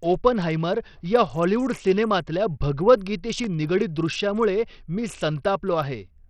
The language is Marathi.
"ओपनहाइमर" या हॉलिवूड सिनेमातल्या भगवद्गीतेशी निगडीत दृश्यामुळे मी संतापलो आहे.